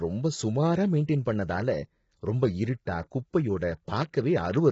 ரொம்ப சுமாரா மெயின்டெயின் பண்ணதனால ரொம்ப இருட்டா குப்பையோட பாக்கவே அறுவறுப்பா